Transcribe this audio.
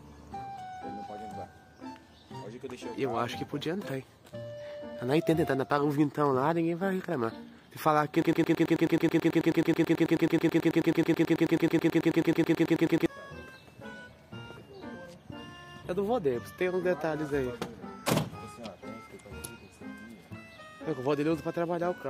Ele não pode entrar. Hoje que eu deixei o carro, Eu acho que podia entrar, hein? A Nai tenta entrar, paga o vintão lá, ninguém vai reclamar. Se falar que É do vô dele, tem uns detalhes aí. É que o vó dele usa pra trabalhar o carro,